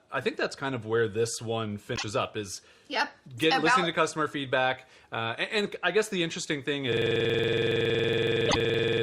I think that's kind of where this one finishes up is yep, get about- listening to customer feedback. Uh, and, and I guess the interesting thing